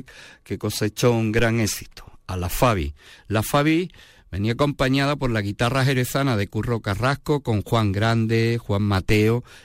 que cosechó un gran éxito, a la Fabi. La Fabi venía acompañada por la guitarra jerezana de Curro Carrasco con Juan Grande, Juan Mateo